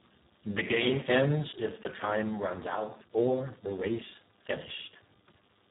The game ends if the time runs out or the race finished.